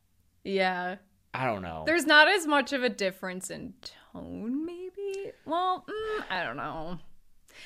Yeah. I don't know. There's not as much of a difference in tone maybe. Well, mm, I don't know.